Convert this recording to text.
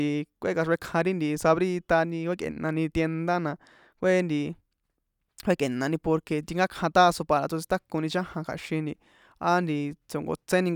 kuékaxrjekjan ri sabrita ri ó kuékꞌe̱nani tienda na kue nti kuékꞌe̱nani porque tinkákjan tazo pa tsotsítakoni chajan kja̱xin á nti tso̱nkotséni